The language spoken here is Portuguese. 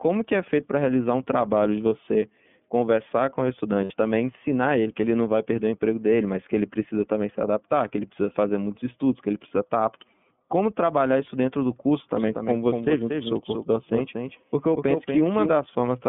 como que é feito para realizar um trabalho de você conversar com o estudante, também ensinar ele que ele não vai perder o emprego dele, mas que ele precisa também se adaptar, que ele precisa fazer muitos estudos, que ele precisa estar tá apto como trabalhar isso dentro do curso também, com você, junto com o seu corpo docente, porque eu penso que uma das formas